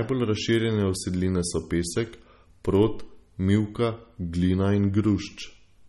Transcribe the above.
Najbolj razširjene usedline so pesek, prod, mivka, glina in grušč.